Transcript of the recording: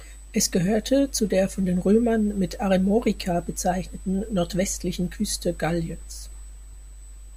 Es gehörte zu der von den Römern mit Aremorica bezeichneten nordwestlichen Küste Galliens.